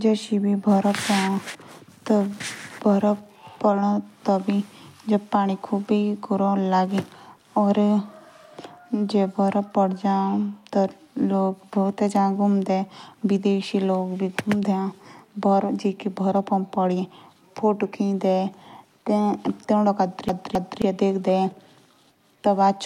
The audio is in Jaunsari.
जश बर्फ़ ए। त बरफ तबे पड़ो जबे खूबी पानी लागो। टी जब बर्फ़ बड़ो टी खोबी लिग आओ घूमदे। विदेश वादे द्वि